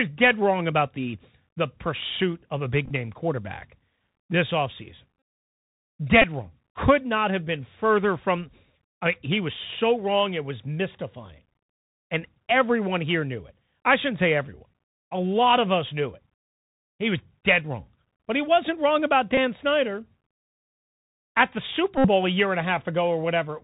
was dead wrong about the, the pursuit of a big name quarterback this offseason. Dead wrong. Could not have been further from I, he was so wrong, it was mystifying. And everyone here knew it. I shouldn't say everyone, a lot of us knew it. He was dead wrong. But he wasn't wrong about Dan Snyder. At the Super Bowl a year and a half ago, or whatever it